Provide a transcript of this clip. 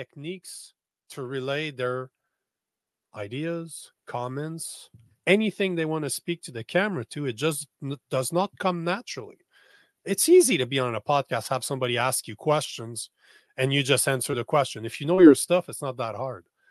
techniques to relay their ideas comments anything they want to speak to the camera to it just does not come naturally it's easy to be on a podcast have somebody ask you questions and you just answer the question. If you know your stuff, it's not that hard.